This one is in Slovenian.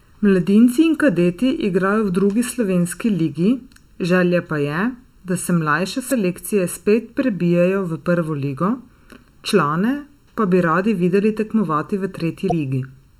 Mladinci in kadeti igrajo v drugi slovenski ligi, želja pa je, da se mlajše selekcije spet prebijejo v prvo ligo, člane pa bi radi videli tekmovati v tretji ligi.